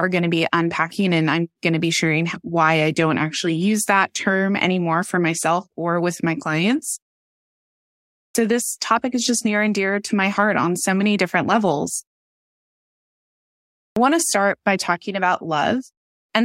are going to be unpacking. And I'm going to be sharing why I don't actually use that term anymore for myself or with my clients. So this topic is just near and dear to my heart on so many different levels. want to start by talking about love and